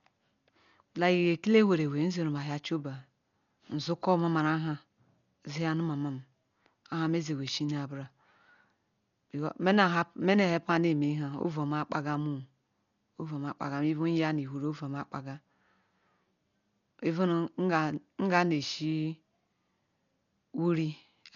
lilu ekike wherewbe izerum ahia choba nzokam omumere nha zuganum mamam oha ne zzawou oshina mbura meme heyper nie menha ovu oma kpa gam ovu omo kpaga einu nge amshie wwe